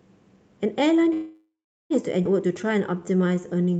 an airline has to adjust network to try and optimise earnings